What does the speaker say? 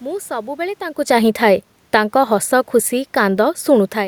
ମୁଁ ସବୁବେଳେ ତାଙ୍କୁ ଚାହିଁଥାଏ, ତାଙ୍କ ହସଖୁସି କାନ୍ଦ ଶୁଣୁଥାଏ ।